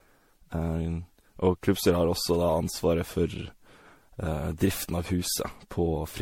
Og Klubbstyret har også da ansvaret for driften av huset på